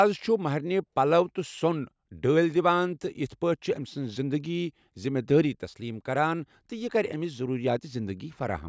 چھُ مہرنہِ پَلَو تہٕ سوٚن ڈٲلۍ دِوان تہٕ اِتھہ پٲٹھۍ چھُ أمۍ سٕنٛدِ پوٗرٕ زِنٛدٕگی ہٕنٛز ذمہٕ دٲری تسلیم کران زِ یہِ کَرِ أمِس ضروٗریات زِنٛدٕگی فراہم۔